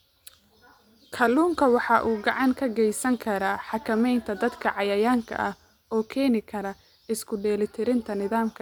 Kalluunku waxa uu gacan ka geysan karaa xakamaynta dadka cayayaanka ah oo keeni kara isku dheelitirnaanta nidaamka